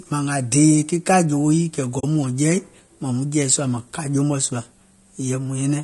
ngȧȧ dèèyè ke kaì jòòwo yii kɛ̀ gɔ mɔɔ̀ŋ jɛi mȧŋ wuŋ jɛ̀ì sùȧ mȧŋ kȧ je mɔ̀ɛ̀ sùȧ, yɛ̀ì mùŋ nyɛnɛŋ.